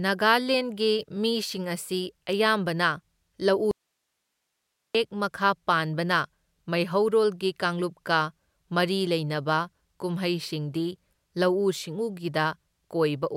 ꯅꯒꯥꯂꯦꯟꯗꯒꯤ ꯃꯤꯁꯤꯡ ꯑꯁꯤ ꯑꯌꯥꯝꯕꯅ ꯂꯧꯎ ꯍꯦꯛ ꯃꯈꯥ ꯄꯥꯟꯕꯅ ꯃꯩꯍꯧꯔꯣꯜꯒꯤ ꯀꯥꯡꯂꯨꯞꯀ ꯃꯔꯤ ꯂꯩꯅꯕ ꯀꯨꯝꯍꯩꯁꯤꯡꯗꯤ ꯂꯧꯎ ꯁꯤꯡꯎꯒꯤꯗ ꯀꯣꯏꯕ